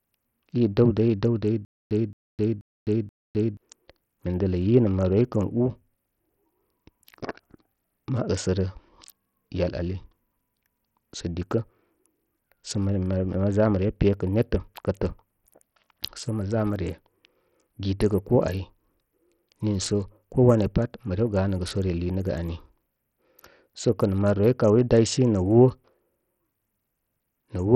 Í dəwdə̀, í dəwdə, í Men dələ yī nə maroroī í kən ú, ma əsərə yal ali sə’ dìkə’. Sə mə re məre, mə ʒa mə re pe kə ne’tə’, kə̀tə̀ sə mə ʒa mə re gí təgə koo āy nììso ko wam ya pal mə rew ganə gə sə re lìì nəgə ani. Sə kə’ nə̀ maroroi kaw í daysi nə̀ wo’, nə wó